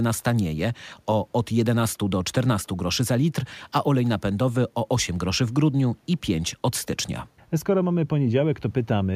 stanieje o od 11 do 14 groszy za litr, a olej napędowy o 8 groszy w grudniu i 5 od stycznia. Skoro mamy poniedziałek, to pytamy,